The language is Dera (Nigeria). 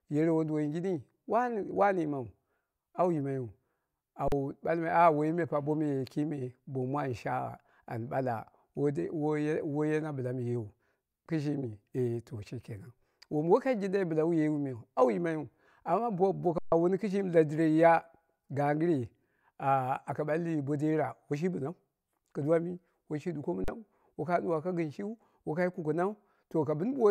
yere wonduwoigini wau wani yimai, au yimaiyu, wun ɓalmai woiyi mefa bo ye kime bongmu an shagha, an ɓala woi dei woi yena ɓilam yeu, kɨ shimi eh to shikenam, wom woi kai jindai ɓila wu yei meu, au yimaiyu amma boko ɓauwuni lajireiya gangɨr ah aka ɓali bo dera woi shi bɨnau, kɨduwa mi, woi shi ɗuko wokɨ d. uwoka gɨnshiu mɨnau, woi kai kukunau, ka bɨni bo